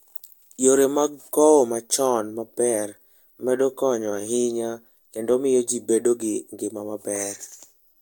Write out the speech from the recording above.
Yore mag kowo mochan maber medo konyo ahinya kendo miyo ji bedo gi ngima maber.